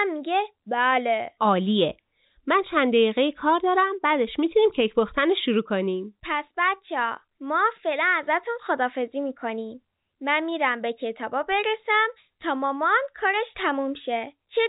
میگه بله عالیه من چند دقیقه کار دارم بعدش میتونیم کیک پختن رو شروع کنیم پس بچه ما فعلا ازتون خدافزی میکنیم من میرم به کتابا برسم تا مامان کارش تموم شه چه